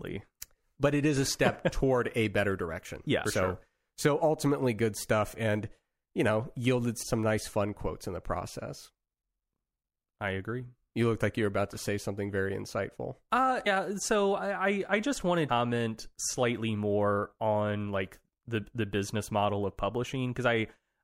but it is a step toward a better direction. Yeah, so, sure. so ultimately, good stuff, and you know, yielded some nice fun quotes in the process. I agree. You looked like you were about to say something very insightful. Uh yeah, so I I just wanted comment slightly more on like the the business model of publishing because I,